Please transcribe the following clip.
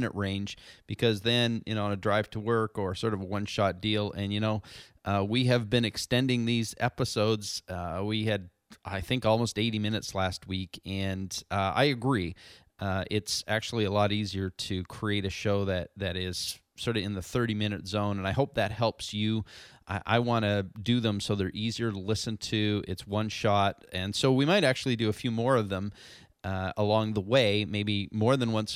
range because then you know on a drive to work or sort of a one shot deal and you know uh, we have been extending these episodes uh, we had i think almost 80 minutes last week and uh, i agree uh, it's actually a lot easier to create a show that that is sort of in the 30 minute zone and i hope that helps you i, I want to do them so they're easier to listen to it's one shot and so we might actually do a few more of them uh, along the way, maybe more than once